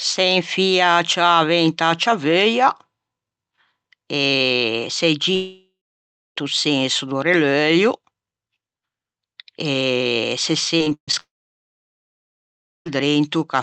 Se infia a ciave inta ciaveuia e se into senso do releuio e se sente drento cha